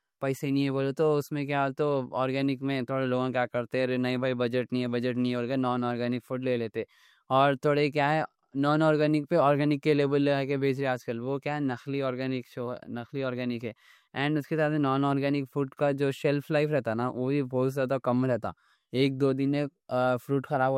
پیسے نہیں ہے بولے تو اُس میں کیا؟ آرگینک میں تھوڑے لوگ کا کرتے۔ نہیں بھائی، بجٹ نہیں ہے، نان آرگینک فوڈ لے لیتے، اور تھوڑے کیا ہے۔ نہیں، نان آرگینک پہ آرگینک کے لیبل لے کے بیچ رہے ہیں آج کل۔ وہ کیا نقلی آرگینک ہے، اور اُس کے ساتھ میں نان آرگینک فوڈ کا جو شیلف لائف رہتا نا، وہ بہت کم رہتا۔ ایک دو دن میں فروٹ خراب ہو